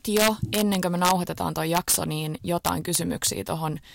jo, ennen kuin me nauhoitetaan tuo jakso, niin jotain kysymyksiä tuohon